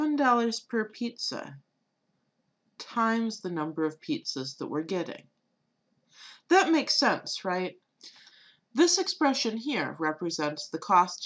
$7 per pizza times the number of pizzas that we're getting. That makes sense, right? This expression here represents the cost